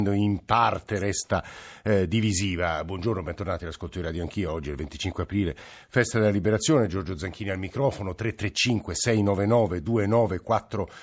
in parte resta eh, divisiva. Buongiorno, bentornati all'ascolto di Radio Anch'io, oggi è il 25 aprile, festa della liberazione, Giorgio Zanchini al microfono, 335 699 29449,